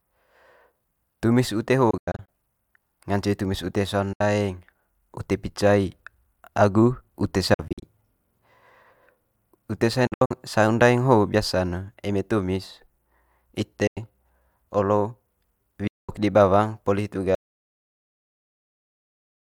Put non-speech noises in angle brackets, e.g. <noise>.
Tumis ute ho gah ngance tumis ute saung ndaeng ute picai agu ute sawi. Ute <unintelligible> saung ndaeng ho biasa'n ne eme tumis ite olo wisok di bawang poli gah